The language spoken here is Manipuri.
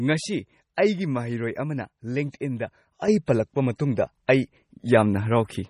ꯉꯁꯤ ꯑꯩꯒꯤ ꯃꯍꯩꯔꯣꯏ ꯑꯃꯅ ꯂꯤꯡꯛꯏꯟꯗ ꯑꯩ ꯄꯜꯂꯛꯄ ꯃꯇꯨꯡꯗ ꯑꯩ ꯌꯥꯝꯅ ꯍꯔꯥꯎꯈꯤ꯫